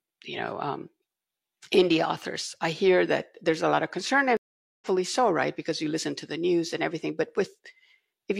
you know, um, indie authors. I hear that there's a lot of concern, and rightfully so, right? Because you listen to the news and everything. But with, if